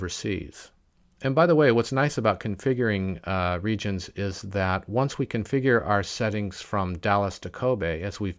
overseas. And by the way, what's nice about configuring uh, regions is that once we configure our settings from Dallas to Kobe, as we've